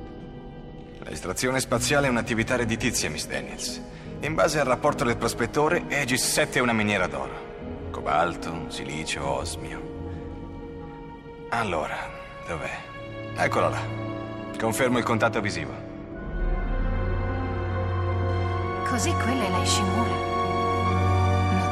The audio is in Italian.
L'estrazione spaziale è un'attività redditizia, Miss Daniels. In base al rapporto del prospettore, Aegis 7 è una miniera d'oro. Cobalto, silicio, osmio. Allora, dov'è? Eccolo là. Confermo il contatto visivo. Così quella è la Ishimura.